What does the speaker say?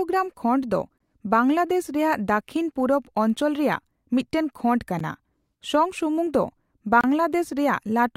ᱠᱷᱚᱸᱰ ᱫᱚ ᱵᱟᱝᱞᱟᱫᱮᱥ ᱨᱮᱭᱟᱜ ᱫᱟᱹᱠᱷᱤᱱᱼᱯᱩᱨᱩᱵᱽ ᱚᱱᱪᱚᱞ ᱨᱮᱭᱟᱜ ᱢᱤᱫᱴᱟᱝ ᱠᱷᱚᱸᱰ ᱠᱟᱱᱟ᱾ ᱥᱚᱝᱥᱩᱢᱩᱝ ᱫᱚ ᱵᱟᱝᱞᱟᱫᱮᱥ ᱨᱮᱭᱟᱜ ᱞᱟᱹᱴᱩ